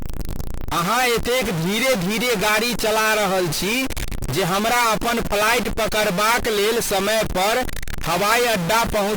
अहाँ एतेक धीरे धीरे गाड़ी चला रहल छी जे हमरा अपन फ्लाइट पकड़बाक लेल समय पर हवाइ अड्डा